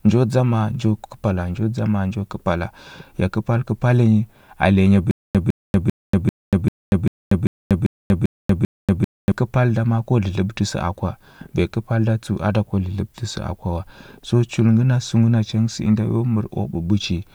nju dzama nju kəpal nju dzama nju kəpala, ya kəpal kəpal nyi, alenyi bəji kəpal da ma a ko dlədləɓətə sə a kwa. Vanyi kəpal da tsəu, a da ku dlədləɓətə sə a kwa wa. So chul ngəna səu nacha ngə sə inda yu mər u ɓuɓuchi,